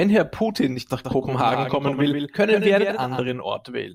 Herr Putin nicht nach Kopenhagen kommen will, können wir einen anderen Ort wählen.